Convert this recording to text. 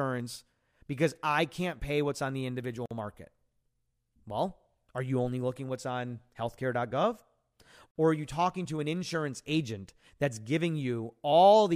insurance because I can't pay what's on the individual market. Well, are you only looking what's on healthcare.gov? Or are you talking to an insurance agent that's giving you all the